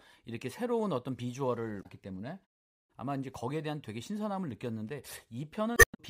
이렇게 새로운 어떤 비주얼을 않았기 때문에 아마 이제 거기에 대한 되게 신선함을 느꼈는데 2편은